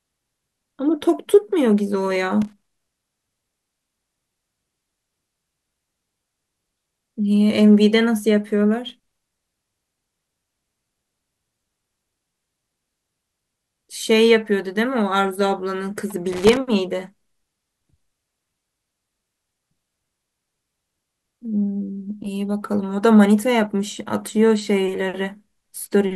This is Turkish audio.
Ama tok tutmuyor Gizo ya. Niye? MV'de nasıl yapıyorlar? Şey yapıyordu değil mi o Arzu ablanın kızı Bilge miydi? Hmm, iyi bakalım. O da manita yapmış. Atıyor şeyleri, storylere,